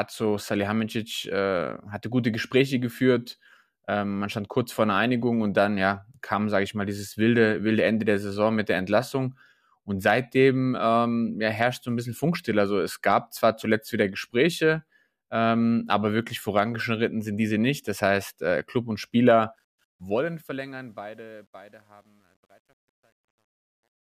Brazzo Salihamidzic äh, hatte gute Gespräche geführt. Ähm, man stand kurz vor einer Einigung und dann ja kam, sage ich mal, dieses wilde, wilde Ende der Saison mit der Entlassung. Und seitdem ähm, ja, herrscht so ein bisschen Funkstille. Also es gab zwar zuletzt wieder Gespräche, ähm, aber wirklich vorangeschritten sind diese nicht. Das heißt, äh, Club und Spieler wollen verlängern. Beide, beide haben äh, Bereitschaft gezeigt. Man hat auch gesprochen,